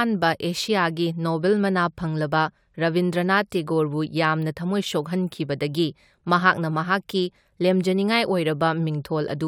ꯑꯍꯥꯟꯕ ꯑꯦꯁꯤꯌꯥꯒꯤ ꯅꯣꯕꯦꯜ ꯃꯅꯥ ꯐꯪꯂꯕ ꯔꯕꯤꯟꯗ꯭ꯔꯅꯥꯊ ꯇꯦꯒꯣꯔꯕꯨ ꯌꯥꯝꯅ ꯊꯝꯃꯣꯏ ꯁꯣꯛꯍꯟꯈꯤꯕꯗꯒꯤ ꯃꯍꯥꯛꯅ ꯃꯍꯥꯛꯀꯤ ꯂꯦꯝꯖꯅꯤꯡꯉꯥꯏ ꯑꯣꯏꯔꯕ ꯃꯤꯡꯊꯣꯜ ꯑꯗꯨ